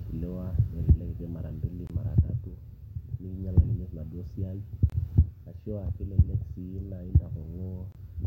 ishiliwa kelelek ipik mara mbili mara tatu nikinyialakino enaduo siai ashua kelelek sii naji intapong'oo